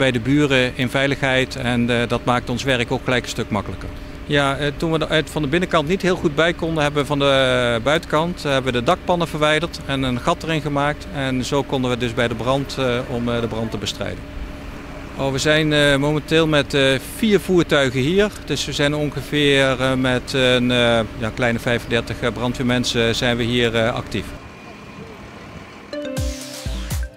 bij de buren in veiligheid en dat maakt ons werk ook gelijk een stuk makkelijker. Ja, toen we het van de binnenkant niet heel goed bij konden, hebben we van de buitenkant hebben we de dakpannen verwijderd en een gat erin gemaakt. En zo konden we dus bij de brand om de brand te bestrijden. Oh, we zijn momenteel met vier voertuigen hier. Dus we zijn ongeveer met een ja, kleine 35 brandweermensen zijn we hier actief.